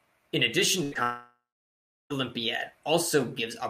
In addition to Olympiad also gives